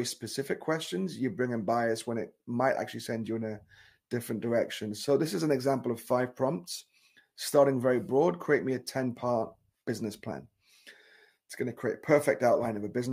specific questions, you bring in bias when it might actually send you in a different direction. So this is an example of five prompts. Starting very broad, create me a 10 part business plan. It's going to create a perfect outline of a business